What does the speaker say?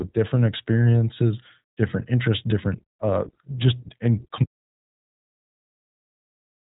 with different experiences, different interests, different, uh, just and